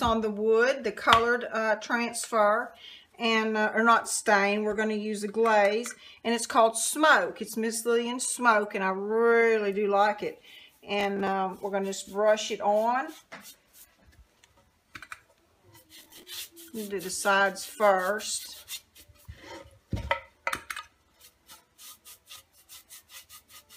on the wood, the colored uh, transfer and uh, or not stain. We're going to use a glaze, and it's called Smoke. It's Miss Lillian Smoke, and I really do like it. And um, we're going to just brush it on. do the sides first.